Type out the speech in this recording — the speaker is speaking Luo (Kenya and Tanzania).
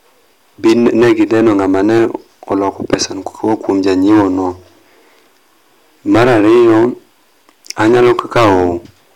bin ne gineno ng'ama ne oloko pesano kowuok kuom janyieono. Mar ariyo anyalo kawo